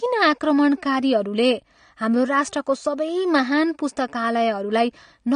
किन आक्रमणकारीहरूले हाम्रो राष्ट्रको सबै महान पुस्तकालयहरूलाई